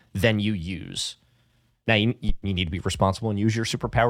than you use now you, you need to be responsible and use your superpowers